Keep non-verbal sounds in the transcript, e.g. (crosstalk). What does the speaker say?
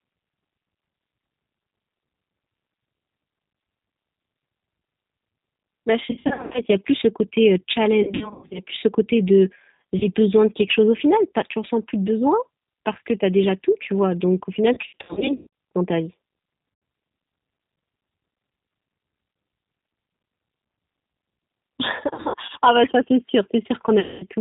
Bah c'est ça, en fait, il y a plus ce côté euh, challenge, hein, il y a plus ce côté de j'ai besoin de quelque chose au final, t'as, tu ressens plus de besoin parce que tu as déjà tout, tu vois, donc au final, tu t'ennuies dans ta vie. (laughs) Ah bah ça, c'est sûr, c'est sûr qu'on tous,